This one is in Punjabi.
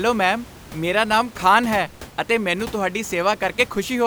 ਹੈਲੋ ਮੈਮ, ਮੇਰਾ ਨਾਮ ਖਾਨ ਹੈ ਅਤੇ ਮੈਨੂੰ ਤੁਹਾਡੀ ਸੇਵਾ ਕਰਕੇ ਖੁਸ਼ੀ